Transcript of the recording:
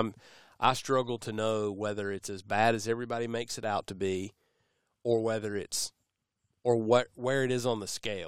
I'm I struggle to know whether it's as bad as everybody makes it out to be, or whether it's or what where it is on the scale.